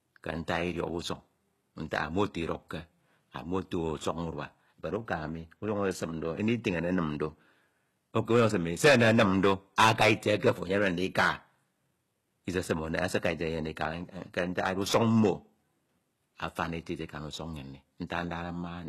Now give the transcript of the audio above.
ke ntak idiọk usuñ, ntak ah moto idukke and moto ọsọñ unia but uka mi unyuñ usesim do anything enemin do, okay unyuñ esesim do se enenim do aha itie eke ofo eyemde ndika, isesim aka itie eke ofo enyemde ndika ke ntak edide usuñ mmo afan eti eti akan usuñ nnyin mi, ntak ndade mmade